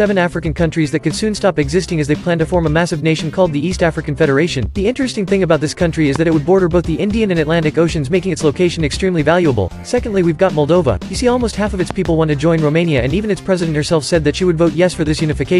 seven African countries that could soon stop existing as they plan to form a massive nation called the East African Federation. The interesting thing about this country is that it would border both the Indian and Atlantic Oceans making its location extremely valuable. Secondly we've got Moldova. You see almost half of its people want to join Romania and even its president herself said that she would vote yes for this unification.